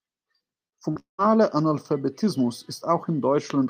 Funktionaler Analphabetismus ist auch in Deutschland